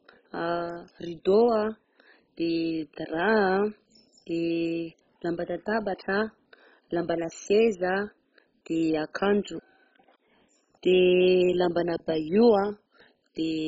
ridô a, de drap a, de lamban-databatra, lambana seza de akanjo, de lambana bahut a, de